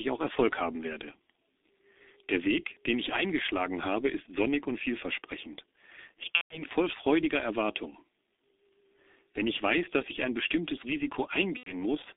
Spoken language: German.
ich auch Erfolg haben werde. Der Weg, den ich eingeschlagen habe, ist sonnig und vielversprechend. Ich voll freudiger Erwartung. Wenn ich weiß, dass ich ein bestimmtes Risiko eingehen muss,